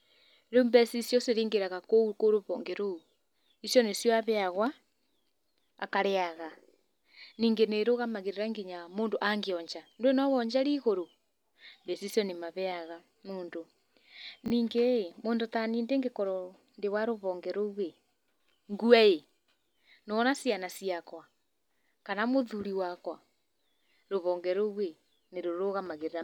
rĩu mbeca icio cirĩingĩra kũu kũrĩ rũhonge rũu icio nĩcio aheagwo akarĩaga ningĩ nĩ irũgamagĩrĩra nginya mũndũ angĩonja, ndũĩ no wonjere igũrũ mbeca icio nĩ mahega mũndũ, ningĩ mũndũ ta niĩ ingĩkorwo ndĩ wa rũhonge rũurĩ ngue nĩ wona ciana ciakwa kana mũthuri wakwa rũhonge rũu nĩ rũrũgamagĩgĩra